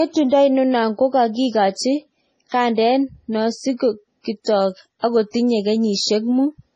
Ngetundo inano kokakikachi gandet Nosikitok akotinye kenyishek Mut